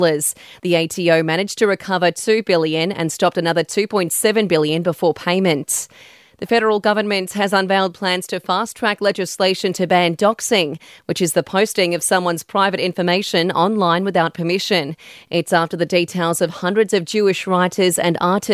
dollars. The ATO managed to recover 2 billion and stopped another 2.7 billion before payment. The federal government has unveiled plans to fast track legislation to ban doxing, which is the posting of someone's private information online without permission. It's after the details of hundreds of Jewish writers and artists